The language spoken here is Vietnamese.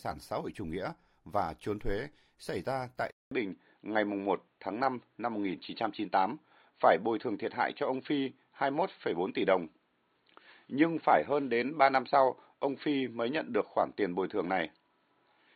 sản xã hội chủ nghĩa và trốn thuế xảy ra tại Thái Bình ngày 1 tháng 5 năm 1998, phải bồi thường thiệt hại cho ông Phi 21,4 tỷ đồng nhưng phải hơn đến 3 năm sau, ông Phi mới nhận được khoản tiền bồi thường này.